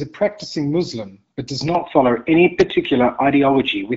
a practicing Muslim but does not follow any particular ideology